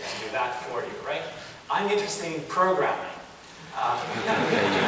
to do that for you, right? I'm interested in programming. Um,